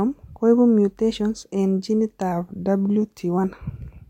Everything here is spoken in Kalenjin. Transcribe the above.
koibu mutations eng' genit ab WT1